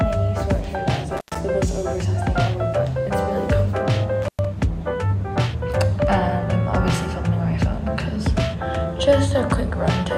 oversized thing ever, but it's really comfortable. And I'm obviously filming on my phone because just a quick run to